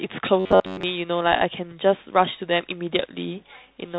its closer to me you know like I can just rush to them immediately in no